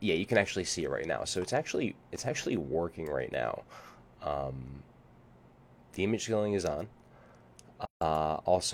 Yeah, you can actually see it right now. So it's actually it's actually working right now. Um, the image scaling is on. Uh,